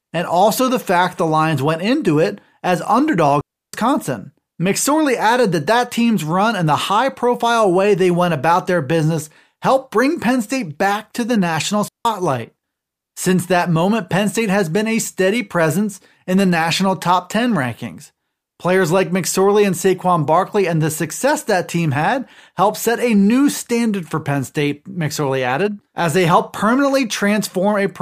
and also the fact the Lions went into it as underdogs Wisconsin. McSorley added that that team's run and the high profile way they went about their business helped bring Penn State back to the national spotlight. Since that moment, Penn State has been a steady presence in the national top 10 rankings. Players like McSorley and Saquon Barkley and the success that team had helped set a new standard for Penn State, McSorley added, as they helped permanently transform a